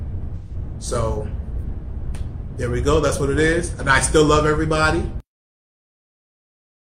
So there we go. That's what it is. And I still love everybody.